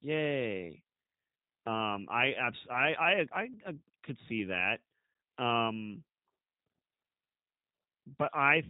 Yay. Um, I abs- I, I I I could see that. Um, but I